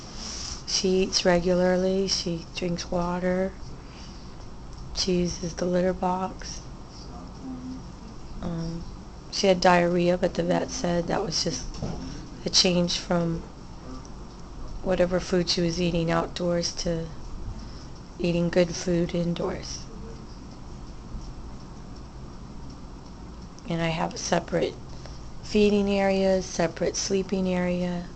She eats regularly. She drinks water. She uses the litter box. Um, she had diarrhea, but the vet said that was just a change from whatever food she was eating outdoors to eating good food indoors. And I have a separate feeding area, separate sleeping area.